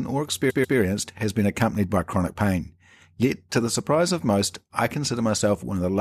or experienced has been accompanied by chronic pain. Yet, to the surprise of most, I consider myself one of the